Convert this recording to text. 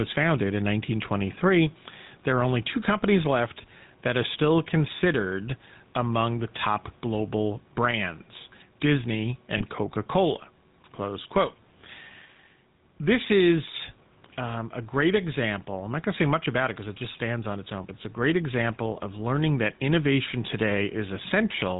was founded in 1923, there are only two companies left that are still considered among the top global brands Disney and Coca Cola. Close quote. This is um, a great example. I'm not going to say much about it because it just stands on its own, but it's a great example of learning that innovation today is essential,